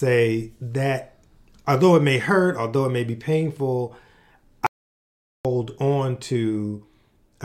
say that although it may hurt, although it may be painful, hold on to